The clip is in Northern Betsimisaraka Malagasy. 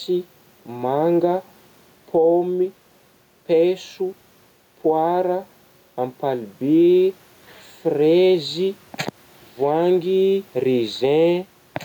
manga paomy paiso poira ampalibe frezy voahangy raisin.